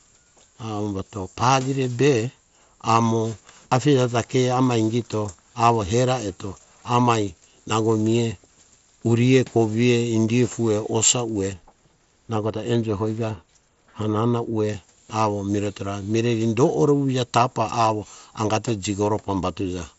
Avomboto pajirebe amo afija ta ke amai ingito awo hera eto amai nango miea uriea kovea indiea ufuea osauea nangota enjo hoika hanena ueh awo miretora mireri do ore vuvuji betapa awo jikoru pambatuja